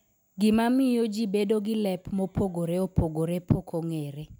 Gima miyo jibedo gi lep mopogore opogore pok ong'ere.